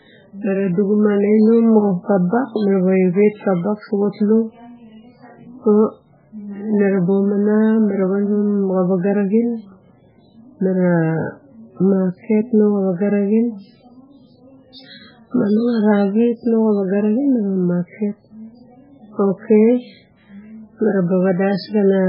me ra duxuma ana inom moxa xabak me vevet kabak so xatlu o me ra ba omana mera vaga raxin me ra market no xa vaga raxin, monong ara vik no raxin me ra market. Ok mera ba vadas kana